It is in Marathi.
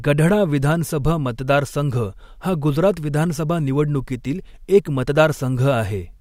गढडा विधानसभा मतदारसंघ हा गुजरात विधानसभा निवडणुकीतील एक मतदारसंघ आहे.